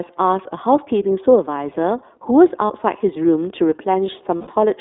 asked a housekeeping supervisor who was outside his room to replenish some